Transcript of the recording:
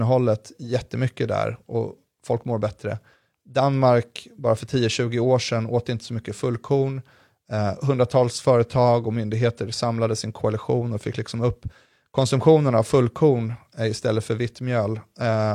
jättemycket där och folk mår bättre. Danmark, bara för 10-20 år sedan, åt inte så mycket fullkorn. Eh, hundratals företag och myndigheter samlade sin koalition och fick liksom upp konsumtionen av fullkorn istället för vitt mjöl eh,